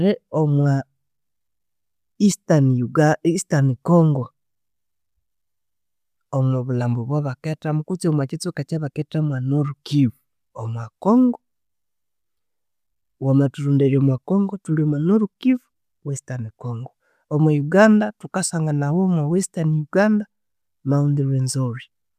omwa Eastern Uga- Eastern Congo omobulhambu obwabakethamu kutsi omwakyitsweka ekyabakethamu Norikivu omwa Congo wamathuronderya omwa congo thulhi omwa Norikivu Western Congo, omwa Uganda thukasanganawa Western Uganda Mount Rwenzori